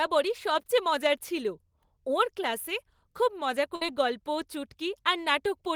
বরাবরই সবচেয়ে মজার ছিল। ওঁর ক্লাসে খুব মজা করে গল্প, চুটকি, আর নাটক